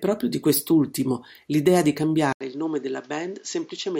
proprio di quest'ultimo l'idea di cambiare il nome della band semplicemente